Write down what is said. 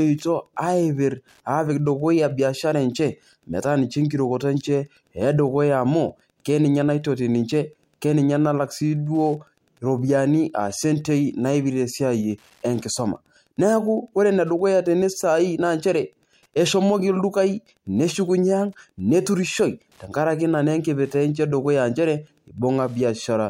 neinyoto aipir apik dukuya biashara enche, etaa enkirukoto enche edukuya amu keninche naitoti nche, keninye nalak si duo ropiyiani naipirta esiai enkisuma, neaku ore enedukuya tenesai naa nchere eshomoki ldukai neshukunyei ,neturishoi tenkaraki ina enkipirta enye edukuya nchere ibunga biashara